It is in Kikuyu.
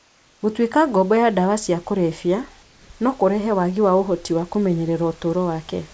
Gũtuĩka ngombo ya ndawa cia kũrebia no kũrehe waagi wa ũhoti wa kũmenyerera ũtũũro wake.